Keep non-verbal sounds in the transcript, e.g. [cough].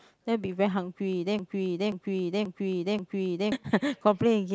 then will be very hungry then [laughs] complain